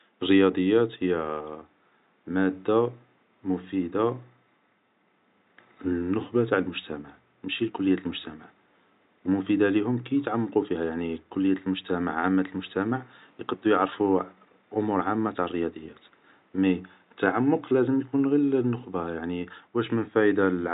الرياضيات هي مادة مفيدة للنخبة تاع المجتمع, ماشي لكلية المجتمع, و مفيدة ليهم كي يتعمقو فيها, كلي كلية المجتمع عامت المجتمع, يقدو يعرفو أمور عامة تاع الرياضيات, مي التعمق لازم يكون غي لنخبة, يعني واش من فايدة